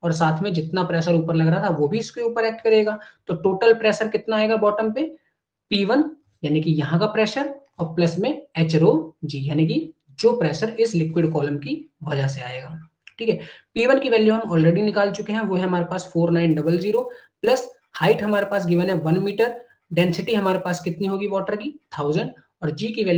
और साथ में जितना प्रेशर ऊपर लग रहा था वो भी इसके ऊपर एक्ट करेगा तो टोटल प्रेशर कितना आएगा बॉटम पे वन यानी कि यहाँ का प्रेशर और प्लस में एच रो जी यानी कि जो प्रेशर इस लिक्विड कॉलम की वजह से आएगा ठीक है पी वन की वैल्यू हम ऑलरेडी निकाल चुके हैं वो है हमारे पास four nine double zero plus height हमारे पास गिवन है वन मीटर डेंसिटी हमारे पास कितनी होगी वाटर की थाउजेंड और जी की वैल्यू